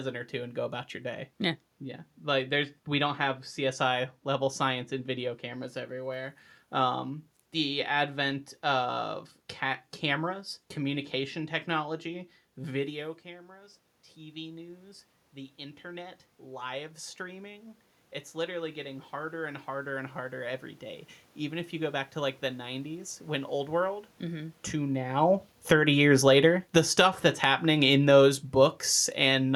or two and go about your day. Yeah. Yeah. Like there's, we don't have CSI level science and video cameras everywhere. Um, the advent of cat cameras, communication technology, video cameras, TV news, the internet, live streaming. It's literally getting harder and harder and harder every day. Even if you go back to like the 90s when old world mm-hmm. to now, 30 years later, the stuff that's happening in those books and